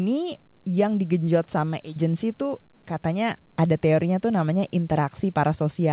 gini yang digenjot sama agency tuh katanya ada teorinya tuh namanya interaksi parasosial.